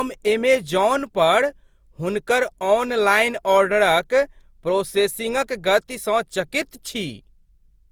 Amazon पर हुनकर online ऑर्डरक प्रोसेसिंगक गतिसँ चकित छी।